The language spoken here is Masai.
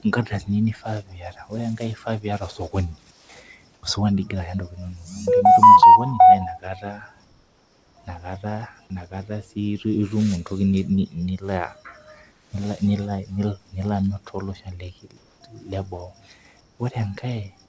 nkeadasini nifaa piata na inakata sinirim entoki nilobamir tolosho le boo ore enkae